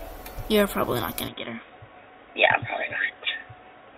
You're probably not going to get her. Yeah, I'm probably not.